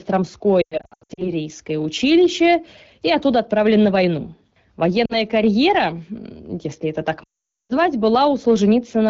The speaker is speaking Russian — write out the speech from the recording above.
Костромское артиллерийское училище и оттуда отправлен на войну. Военная карьера, если это так назвать, была у Солженицына